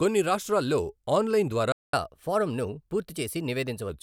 కొన్ని రాష్ట్రాల్లో ఆన్లైన్ ద్వారా ఫారంను పూర్తి చేసి నివేదించవచ్చు.